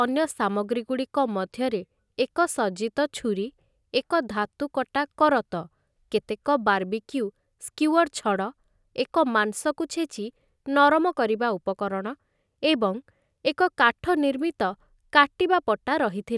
ଅନ୍ୟ ସାମଗ୍ରୀଗୁଡ଼ିକ ମଧ୍ୟରେ ଏକ ସଜ୍ଜିତ ଛୁରୀ, ଏକ ଧାତୁକଟା କରତ, କେତେକ ବାର୍ବିକ୍ୟୁ ସ୍କିୱର୍ ଛଡ଼, ଏକ ମାଂସକୁ ଛେଚି ନରମ କରିବା ଉପକରଣ ଏବଂ ଏକ କାଠ ନିର୍ମିତ କାଟିବା ପଟା ରହିଥିଲା